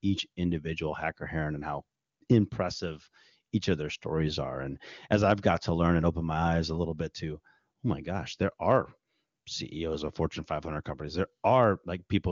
each individual hacker herren and how impressive each of their stories are. And as I've got to learn and open my eyes a little bit to, oh my gosh, there are CEOs of Fortune 500 companies. There are like people